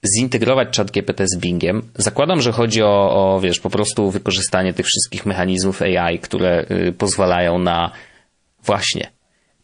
zintegrować ChatGPT z Bingiem. Zakładam, że chodzi o, o wiesz, po prostu wykorzystanie tych wszystkich mechanizmów AI, które y, pozwalają na właśnie